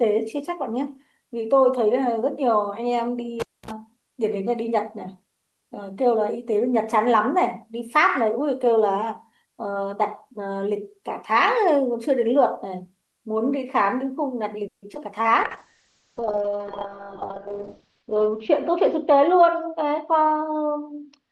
tế chưa chắc bạn nhé vì tôi thấy là rất nhiều anh em đi điển hình là đi Nhật này ờ, kêu là y tế bên Nhật chán lắm này đi Pháp này ui kêu là ờ, đặt ờ, lịch cả tháng rồi còn chưa đến lượt này muốn đi khám đến khung đặt lịch trước cả tháng Ờ, ờ, rồi chuyện câu chuyện thực tế luôn cái con